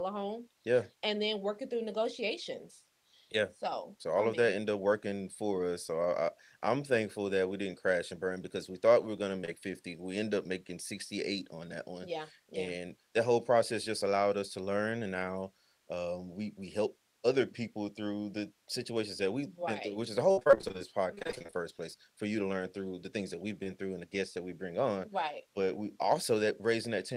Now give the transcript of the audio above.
a home. Yeah. And then working through negotiations. Yeah. So so all I of mean, that ended up working for us. So I, I am thankful that we didn't crash and burn because we thought we were gonna make 50. We end up making 68 on that one. Yeah. yeah. And the whole process just allowed us to learn, and now um, we we help other people through the situations that we've right. been through, which is the whole purpose of this podcast right. in the first place, for you to learn through the things that we've been through and the guests that we bring on. Right. But we also that raising that ten